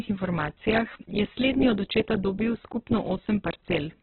informacijah je slednji od očeta dobil skupno osem parcel.